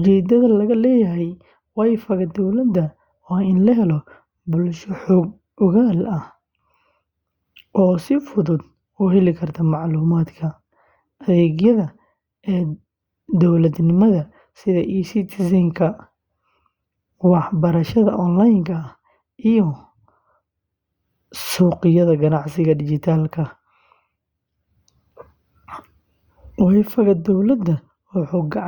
Ujeedada laga leeyahay WiFi-ga dowladda waa in la helo bulsho xog-ogaal ah oo si fudud u heli karta macluumaadka, adeegyada e-dowladnimada sida e-Citizen, waxbarashada online-ka ah, iyo suuqyada ganacsiga dhijitaalka ah. WiFi-ga dowladda wuxuu gacan